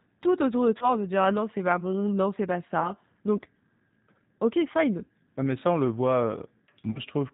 Tout autour de toi, on te dira non, c'est pas bon, non, c'est pas ça. Donc, ok, fine. Ah, mais ça, on le voit. Euh, moi, je trouve